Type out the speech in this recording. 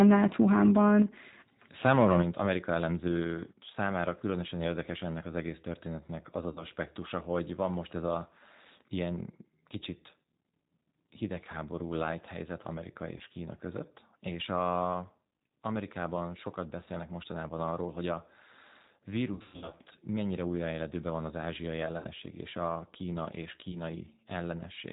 fennállt Wuhanban, Számomra, mint Amerika elemző, számára különösen érdekes ennek az egész történetnek az az aspektusa, hogy van most ez a ilyen kicsit hidegháború light helyzet Amerika és Kína között, és a Amerikában sokat beszélnek mostanában arról, hogy a vírus miatt mennyire újraéledőben van az ázsiai ellenesség és a Kína és kínai ellenesség.